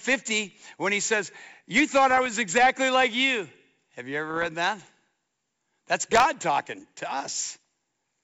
50, when he says, You thought I was exactly like you. Have you ever read that? That's God talking to us.